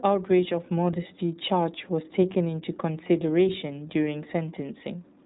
outrage of modesty charge was taken into consideration during sentencing